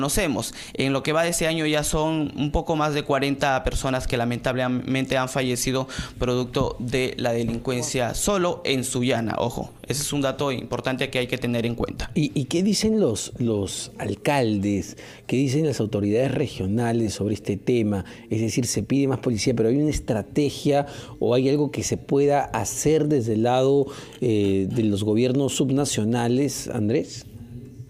conocemos. En lo que va de ese año ya son un poco más de 40 personas que lamentablemente han fallecido producto de la delincuencia solo en Suyana, ojo. Ese es un dato importante que hay que tener en cuenta. ¿Y, qué dicen los, los alcaldes, qué dicen las autoridades regionales sobre este tema? Es decir, se pide más policía, pero hay una estrategia o hay algo que se pueda hacer desde el lado eh, de los gobiernos subnacionales, Andrés?